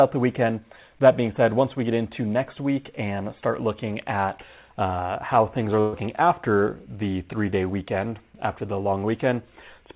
out the weekend. That being said, once we get into next week and start looking at uh, how things are looking after the three day weekend, after the long weekend, it's